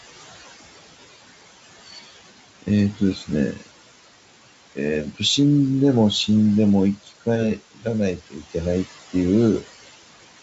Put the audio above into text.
えっとですね、えっと、死んでも死んでも生き返らないといけないっていう